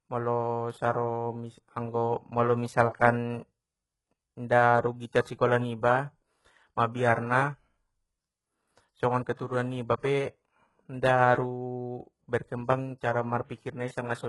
molo saro anggo molo misalkan, inda aru gitcat sikola niba mabiarna, songon keturunan niba pe inda aru berkembang cara marpikirna sanga